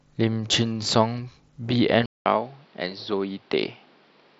Lim Chin Siong B N Rao and Zoe Tay